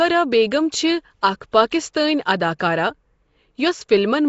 اَنوَرا بیغم چھِ اَکھ پاکِستٲنؠ اَداکارہ یۄس فِلمَن